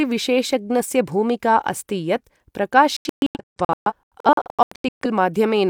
निम्नदृष्टिविशेषज्ञस्य भूमिका अस्ति यत् प्रकाशीय अथवा अ आप्टिकल माध्यमेन